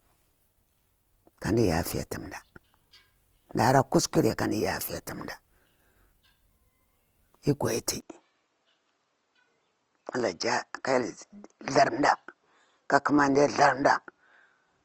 mda yafetu mda mi hara kuskure kaɗu yafe tu amda iki goditi allah yaja ka hyel thar nda ka kamande thar nda